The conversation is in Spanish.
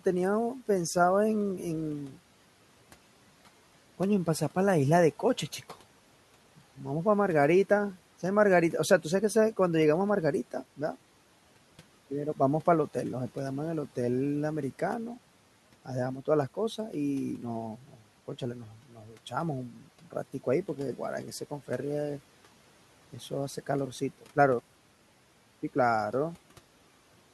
teníamos pensado en, en, coño, en pasar para la isla de Coche, chico. Como Vamos para Margarita. ¿Sabes Margarita? O sea, tú sabes que sabes, cuando llegamos a Margarita, ¿verdad? Primero vamos para el hotel, nos hospedamos en el hotel americano. Dejamos todas las cosas y no no, cónchale, nos, nos duchamos un ratico ahí porque guarda, en ese Conferri eh, eso hace calorcito. Claro, sí, claro.